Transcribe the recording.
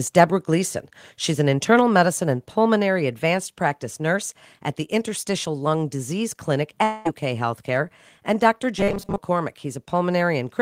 is Deborah Gleason. She's an internal medicine and pulmonary advanced practice nurse at the Interstitial Lung Disease Clinic UK Healthcare, and Dr. James McCormick. He's a pulmonary and